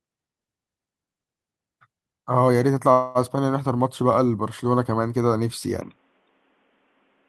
اه يا ريت اطلع اسبانيا نحضر ماتش بقى لبرشلونة كمان كده نفسي يعني خلاص